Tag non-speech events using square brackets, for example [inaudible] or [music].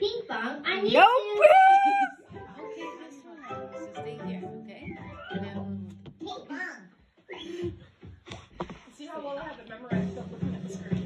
Pinkfong on YouTube. Nope. [laughs] okay, this one. So stay here, okay? Um, Pinkfong. See how well I have to memorize stuff looking at the